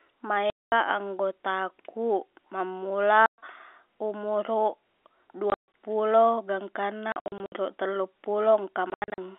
Maega anggotakuq mammula umuruq duappulo gangkanna umuruq telluppulo engka maneng